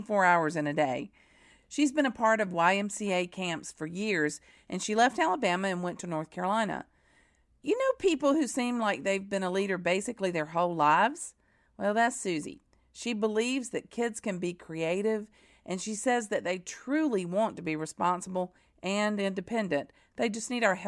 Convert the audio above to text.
hours in a day. She's been a part of YMCA camps for years, and she left Alabama and went to North Carolina. You know, people who seem like they've been a leader basically their whole lives? Well, that's Susie. She believes that kids can be creative, and she says that they truly want to be responsible and independent. They just need our